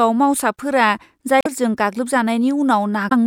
मावसाफोरा जायगायारिफोरजों गाग्लोबजानायनि उनाव नागारलांनो